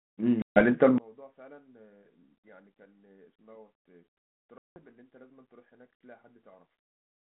مم، يعني انت الموضوع فعلا آه، يعني كان آه، اسمه دوت آه، ترتب ان انت لازم تروح هناك تلاقي حد تعرفه